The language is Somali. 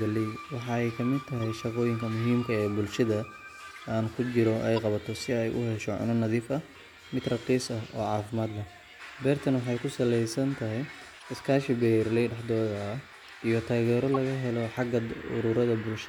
galley waxa ay ka mid tahay shaqooyinka muhiimka ah ee bulshada aan ku jirto ay qabato si ay u hesho cunno nadiif ah, mid raqiis ah oo caafimaad leh. Beertani waxay ku saleysan tahay iskaashi beeraleyda dhexdeeda ah iyo taageero laga helo xagga ururada bulshada